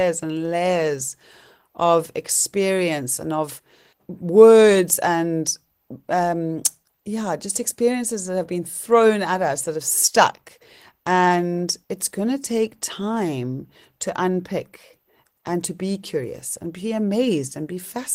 and layers of experience and of words and um, yeah, just experiences that have been thrown at us that have stuck. And it's going to take time to unpick and to be curious and be amazed and be